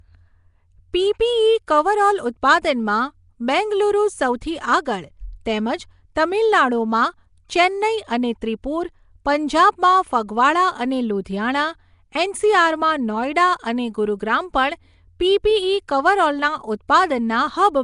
PPE coverall ઉત્પાદનમાં બેંગલુરુ સૌથી આગળ, તેમજ તામિલનાડુમાં ચેન્નઈ અને ત્રિપૂર, પંજાબમાં ફગવાડા અને લુધિયાણા, એનસીઆરમાં નોઇડા અને ગુરુગ્રામ પણ પીપીઈ કવરઓલના ઉત્પાદનના હબ